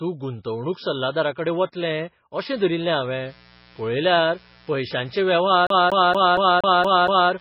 तूं गुंतवणूक सल्लागाराकडेन वतलें अशें धरिल्लें हावें. पळयल्यार पयशांचे वेव्हार तूं आपुणूच हाताळटालें इतलो